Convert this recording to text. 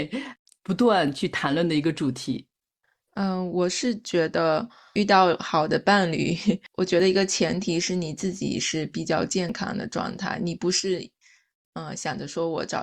不断去谈论的一个主题。嗯，我是觉得遇到好的伴侣，我觉得一个前提是你自己是比较健康的状态，你不是嗯想着说我找